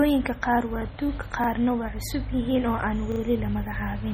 Wadooyinka qaar waa duug, qaarna waa cusub yihiin oo aan wali la magacaabin.